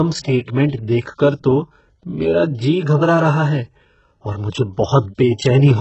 statement देखकर तो मेरा जी घबरा रहा है और मुझे बहुत बेचैनी